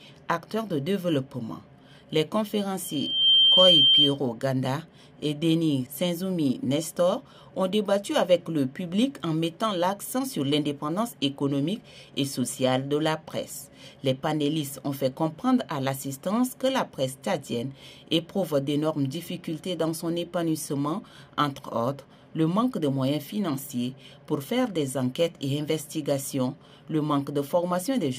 acteurs de développement les conférenciers Koi Piero Ganda et Denis Senzumi Nestor ont débattu avec le public en mettant l'accent sur l'indépendance économique et sociale de la presse. Les panélistes ont fait comprendre à l'assistance que la presse tadienne éprouve d'énormes difficultés dans son épanouissement, entre autres le manque de moyens financiers pour faire des enquêtes et investigations, le manque de formation des